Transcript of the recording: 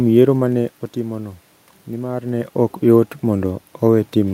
yiero ma ne otimono, nimar ne ok yot mondo owe timno.